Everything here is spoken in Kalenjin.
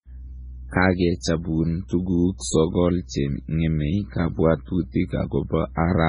kage chapuun tugug sogol chengeme kabwatutik agoba